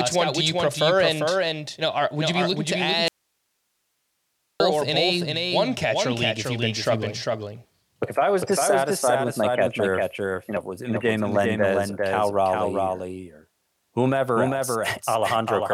Uh, Scott, which one do you prefer? And you know, are, would you be looking to add both in a one catcher league if you've been struggling? If I was dissatisfied with my catcher, you know, it was MJ Melendez or Cal Raleigh or whomever else, Alejandro